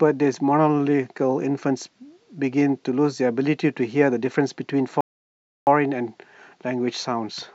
birthdays monolingual infants begin to lose their ability to hear the differences between foreign and language sounds